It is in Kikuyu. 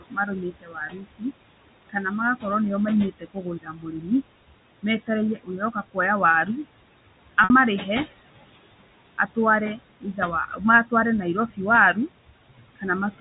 marĩmĩte waru ici, kana magakorwo nĩo maumĩte kũgũrĩra mũrĩmi, metereire ũrĩa ũroka kuoya waru, amarĩhe atware either Nairobi waru , kana matũra